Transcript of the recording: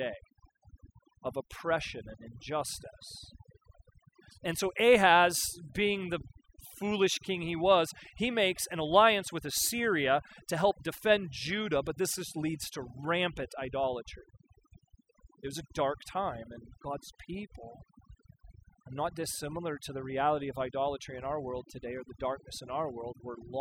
day of oppression and injustice and so ahaz being the foolish king he was he makes an alliance with assyria to help defend judah but this just leads to rampant idolatry it was a dark time and god's people not dissimilar to the reality of idolatry in our world today or the darkness in our world, we're